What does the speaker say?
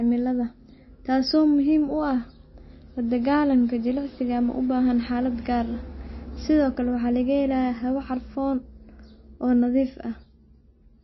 cilimlada taso muhiim uaha ladagalanka jimcisiga siddo kale waxa lagahelaya hawo aad ufican.